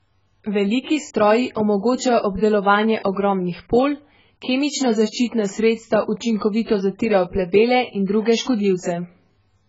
Veliki stroji omogočajo obdelovanje ogromnih polj, kemična zaščitna sredstva učinkovito zatirajo plevele in druge škodljivce.